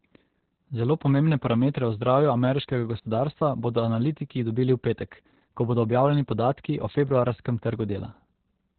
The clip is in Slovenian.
Zelo pomembne parametre o zdravju ameriškega gospodarstva bodo analitiki dobili v petek, ko bodo objavljeni podatki o februarskem trgu dela.